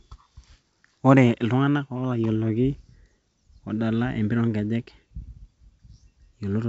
Ore iltung'anak ootayioloki oodala empira oonkejek yiolot